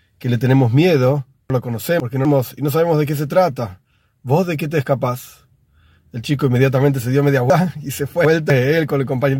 que le tenemos miedo porque no lo conocemos y no sabemos de qué se trata. ¿Vos de qué te escapás? El chico inmediatamente se dio media vuelta y se fue él con el compañerito